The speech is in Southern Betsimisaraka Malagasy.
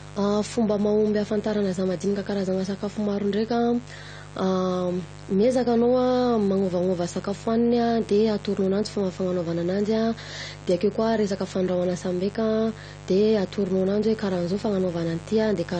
Fomba mahomby hafantarana zamadinika safafo maro ndreka miezaka anao magnovagnova sakafo hoaniny an de atoronao ananjy fomba fagnanaovana ananjy an, de akeo koa resaka fondrahoana sambeka an, de atoronao ananjy hoe;: karanzao fagnanaovana anty an, de